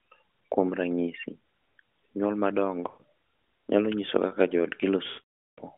Kuom ranyisi, jonyuol madongo nyalo nyiso kaka joodgi loso